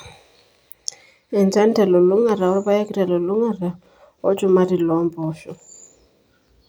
Enchan telulung'ata o rpayek telulung'ata o lchumati loo mpoosho.